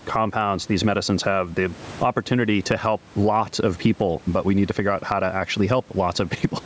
compounds these medicines have the opportunity to help lots of people, but we need to figure out how to actually help lots of people.